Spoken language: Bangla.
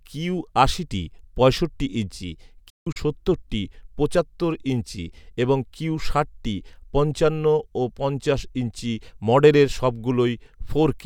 কিউ আশিটি পঁয়ষট্টি ইঞ্চি, কিউ সত্তরটি পঁচাত্তর ইঞ্চি, এবং কিউ ষাট টি পঞ্চান্ন ইঞ্চি ও পঞ্চাশ ইঞ্চি মডেলের সবগুলোই ফোরকে